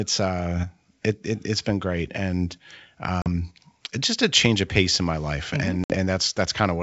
it's uh, it, it has been great, and um, just a change of pace in my life, mm-hmm. and and that's that's kind of what